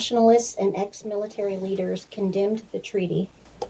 nationalists and ex-military leaders condemned the treaty.